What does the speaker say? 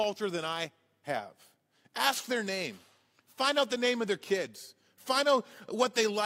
culture than I have. Ask their name. Find out the name of their kids. Find out what they